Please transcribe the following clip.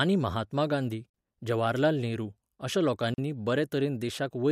आनी महात्मा गांधी, जवाहरलाल नेहरू अशा लोकांनी बरे तरेन देशाक वयर